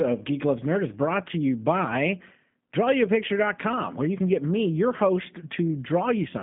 of Geek Loves Nerd is brought to you by drawyouapicture.com, where you can get me, your host, to draw you